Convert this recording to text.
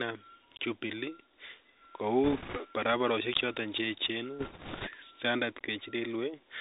Jubilee, kou paraparoshek che echen i, Standard Gauge Railway